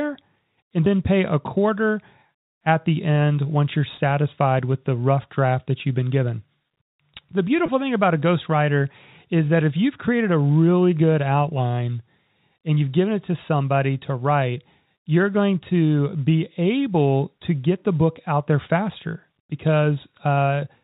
and then pay a quarter at the end once you're satisfied with the rough draft that you've been given the beautiful thing about a ghostwriter is that if you've created a really good outline and you've given it to somebody to write, you're going to be able to get the book out there faster because uh,